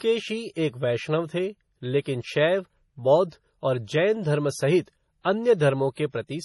पुलकेशी एक वैष्णव थे, लेकिन शैव, बौद्ध और जैन धर्म सहित अन्य धर्मों के प्रति